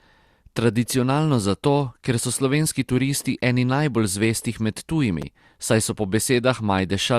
Tradicionalno zato, ker so slovenski turisti eni najbolj zvestih med tujimi, saj so po besedah Majde